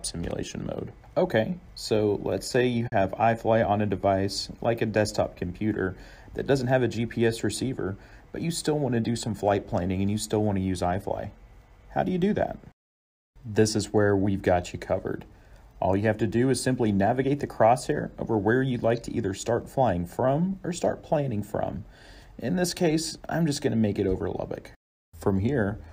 simulation mode. Okay, so let's say you have iFly on a device, like a desktop computer, that doesn't have a GPS receiver, but you still want to do some flight planning and you still want to use iFly. How do you do that? This is where we've got you covered. All you have to do is simply navigate the crosshair over where you'd like to either start flying from or start planning from. In this case, I'm just going to make it over Lubbock. From here,